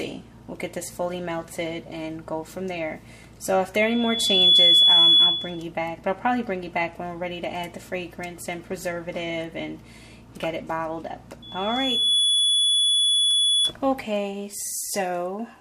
see. We'll get this fully melted and go from there. So if there are any more changes, um, I'll bring you back. But I'll probably bring you back when we're ready to add the fragrance and preservative and get it bottled up. All right. Okay, so